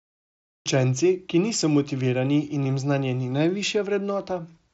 Učenci, ki niso motivirani in jim znanje ni najvišja vrednota?